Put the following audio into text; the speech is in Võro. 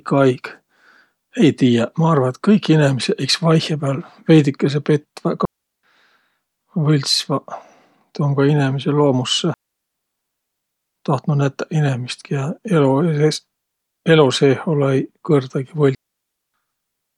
kõikaig? Ei tiiäq, ma arva, et kõik inemiseq iks vaihõpääl veidükese petväq võlssvaq, tuu um kah inemise loomussõh. Tahtnuq nätäq inemist, kiä elo- se- elo seeh olõ-õi kõrdagi võlssnuq.